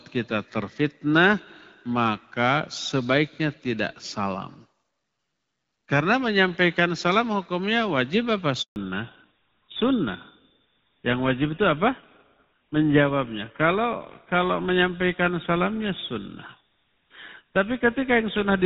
kita terfitnah, maka sebaiknya tidak salam. Karena menyampaikan salam hukumnya wajib apa sunnah? Sunnah. Yang wajib itu apa? menjawabnya. Kalau kalau menyampaikan salamnya sunnah. Tapi ketika yang sunnah